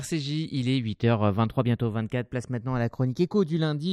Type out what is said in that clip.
RCJ, il est 8h23, bientôt 24. Place maintenant à la chronique écho du lundi.